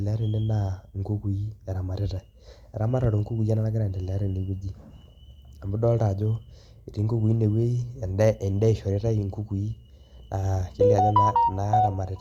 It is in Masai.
aendelea tene naa inkukui eramatitai. Eramatare oo nkukui ena nagira aendelea tene wueji amu idolta ajo etii nkukui ine wuei ende endaa ishoritai inkukui aa kelio ajo naaramatitai